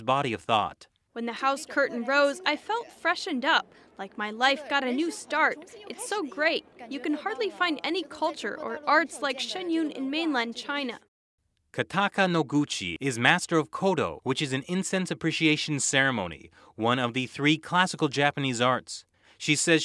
body of thought. When the house curtain rose, I felt freshened up, like my life got a new start. It's so great. You can hardly find any culture or arts like Shen Yun in mainland China. Kataka Noguchi is master of Kodo, which is an incense appreciation ceremony, one of the three classical Japanese arts. She says